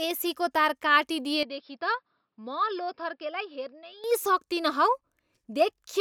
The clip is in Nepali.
एसीको तार काटिदिएदेखि त म लोथर्केलाई हेर्नै सक्तिनँ हौ। देख्यो